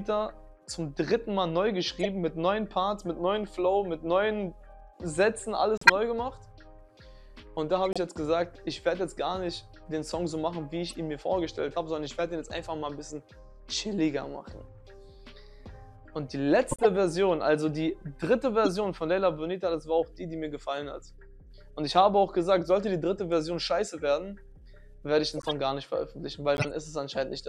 Bonita zum dritten Mal neu geschrieben, mit neuen Parts, mit neuen Flow, mit neuen Sätzen, alles neu gemacht. Und da habe ich jetzt gesagt, ich werde jetzt gar nicht den Song so machen, wie ich ihn mir vorgestellt habe, sondern ich werde ihn jetzt einfach mal ein bisschen chilliger machen. Und die letzte Version, also die dritte Version von Leila Bonita, das war auch die, die mir gefallen hat. Und ich habe auch gesagt, sollte die dritte Version scheiße werden, werde ich den Song gar nicht veröffentlichen, weil dann ist es anscheinend nicht